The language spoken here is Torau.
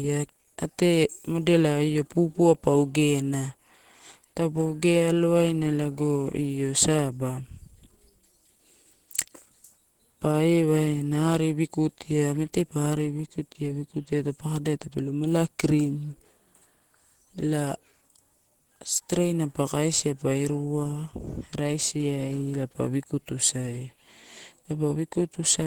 ate modela io pupua pa ogena. Taupa oge aloaina lago io saba pa ewaina ari wikutia, mete pa ari wikutia, wikutia, wikutia taupa kadaia tapelo malo krim, ela streina pa kaisia pa irua raisiai ela pa wikutusaia. Taupa wikatusaia,